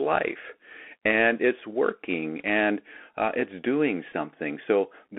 life and it's working and uh, it's doing something. So,